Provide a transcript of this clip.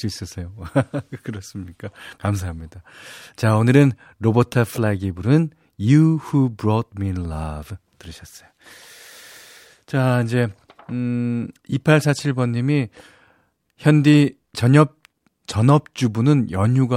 있으세요. 그렇습니까? 감사합니다. 자, 오늘은 로버타 플렉이 부른 You Who Brought Me Love 들으셨어요. 자, 이제 음 2847번 님이 현디 전업 전업주부는 연휴가